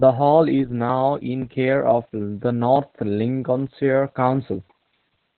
The hall is now in the care of the North Lincolnshire Council.